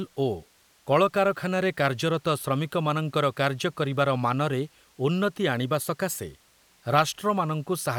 କଳକାରଖାନାରେ କାର୍ଯ୍ୟରତ ଶ୍ରମିକମାନଙ୍କର କାର୍ଯ୍ୟକରିବାର ମାନରେ ଉନ୍ନତି ଆଣିବା ସକାଶେ ରାଷ୍ଟ୍ରମାନଙ୍କୁ